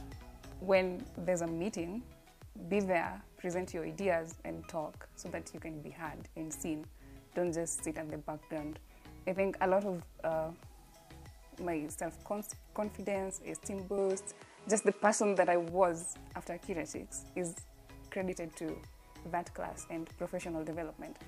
when there's a meeting, be there, present your ideas and talk so that you can be heard and seen. Don't just sit at the background. I think a lot of uh, my self-confidence, esteem boost, just the person that I was after AkiraChix is credited to that class and professional development